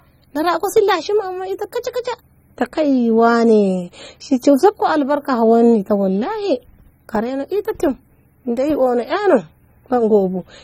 na rako si lashimamma ito kacha kachata kai wane shi sub ko albarka hawonni karaino inni tim ndeyi ono ƙano